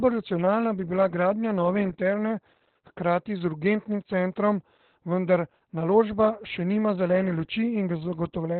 racionalna bi bila gradnja nove interne hkrati z urgentnim centrom, vendar naložba še nima zelene luči in zagotovljenega